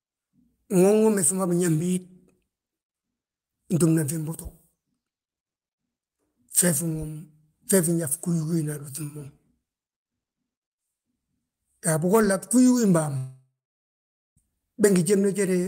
nwom wome fi ma binyaa fbiid, ntúmnafi mbutu, fee fi nwomu, fee fi nyaa fgúguna alúŧin mo. Yaa bigolla fgúguyim bàa ma, bég ngi jéd mo jéde,